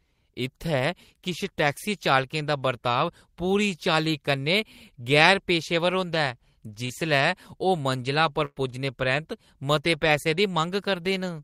इत्थै किश टैक्सी चालकें दा बर्ताव पूरी चाल्ली कन्नै गैर-पेशेवर होंदा ऐ जिसलै ओह् मंजला पर पुज्जने परैंत्त मते पैहे दी मंग करदे न।